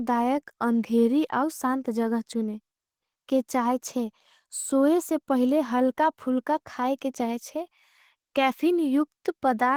अफिन। युक्त पदार्त